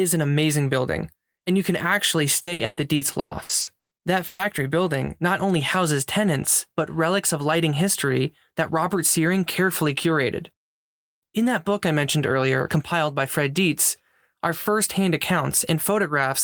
is an amazing building, and you can actually stay at the Dietz Lofts. That factory building not only houses tenants, but relics of lighting history that Robert Searing carefully curated. In that book I mentioned earlier, compiled by Fred Dietz, are first hand accounts and photographs